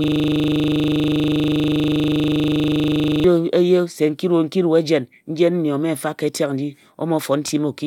ejen se oji yen nne o wa o mo fon